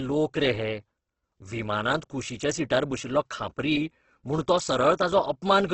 लोक रे हे! विमानांत कुशीच्या सिटार बशिल्लो खापरी, म्हूण तो सरळ ताजो अपमान